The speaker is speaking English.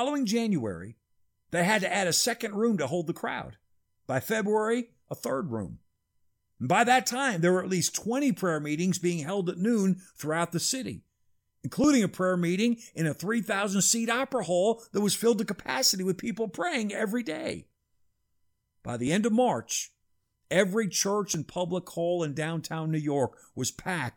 following January, they had to add a second room to hold the crowd. By February, a third room. And by that time, there were at least 20 prayer meetings being held at noon throughout the city, including a prayer meeting in a 3,000 seat opera hall that was filled to capacity with people praying every day. By the end of March, Every church and public hall in downtown New York was packed